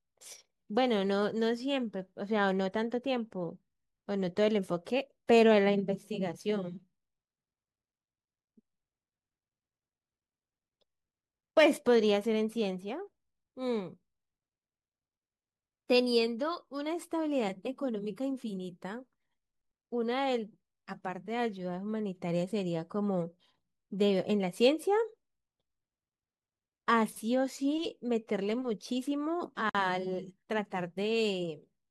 bueno, no, no siempre, o sea, no tanto tiempo, o no todo el enfoque, pero en la investigación. Pues podría ser en ciencia, mm, teniendo una estabilidad económica infinita. Una del, aparte de ayuda humanitaria, sería como de, en la ciencia, así o sí meterle muchísimo al tratar de